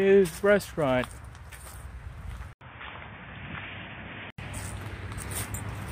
is restaurant.